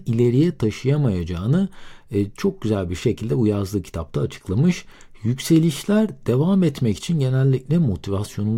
ileriye taşıyamayacağını e, çok güzel bir şekilde bu yazdığı kitapta açıklamış. Yükselişler devam etmek için genellikle motivasyonumuzu